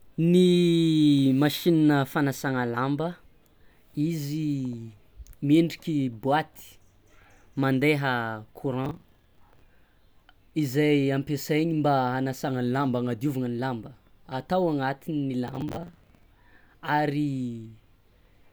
Ny machina fanasagna lamba izy miendriky boaty mandeha courant izay ampiasainy mba hanasana lamba hanadiovana lamba, atao agnatiny lamba ary